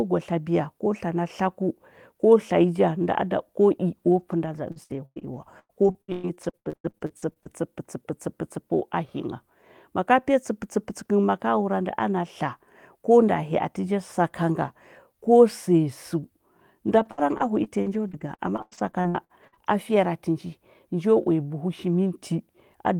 gwa tlabiyu ko tla na tlaku ko tsanyi ja nɗa aɗa ko i o pənɗa ɗzaɗə siya hwi wa ko piya nyi tssəp tsəp tsep tsəp tsepəu a limgha maka pura tsəp tsəp tsəp nga maka wuramdə ana tla, ko nda hya’ati ja sakanga, ko siya səu, nda parang a hu’i tanyi njo dəga ama əsakamol a fyara tinji, njo uya buhu shiminti